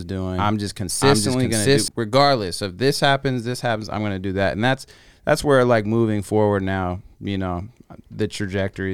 doing. I'm just consistently gonna do, regardless if this happens, this happens. I'm gonna do that, and that's that's where like moving forward now. You know, the trajectory